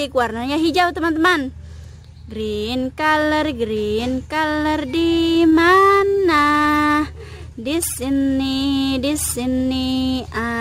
warnanya hijau teman-teman Green color, green color di mana? Di sini, di sini